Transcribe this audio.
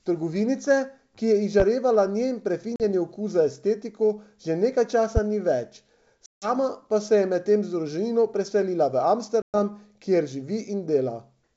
Trgovinice, ki je izžarevala njen prefinjeni okus za estetiko, že nekaj časa ni več, sama pa se je medtem z družino preselila v Amsterdam, kjer živi in dela.